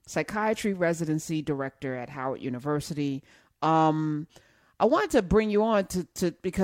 psychiatry residency director at Howard University. Um, I wanted to bring you on to, to